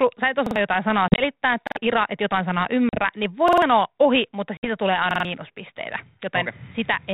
sä et osaa jotain sanaa selittää tai Ira, että jotain sanaa ymmärrä, niin voi sanoa ohi, mutta siitä tulee aina miinuspisteitä. Joten okay. sitä